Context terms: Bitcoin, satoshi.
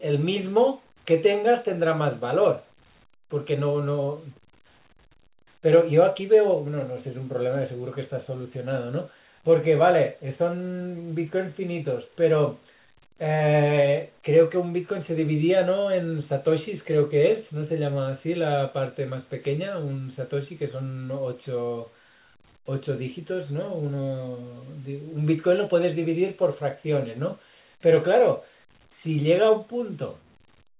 el mismo que tengas tendrá más valor. Porque no, no. Pero yo aquí veo, no, no sé, es un problema que seguro que está solucionado, ¿no? Porque vale, son Bitcoin finitos, pero. Eh, creo que un Bitcoin se dividía, ¿no? En satoshis, creo que es, ¿no se llama así la parte más pequeña? Un satoshi, que son ocho, ocho dígitos, ¿no? Uno, di- un Bitcoin lo puedes dividir por fracciones, ¿no? Pero claro, si llega a un punto